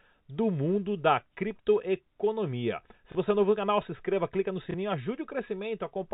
do mundo da criptoeconomia. Se você é novo no canal, se inscreva, clica no sininho, ajude o crescimento a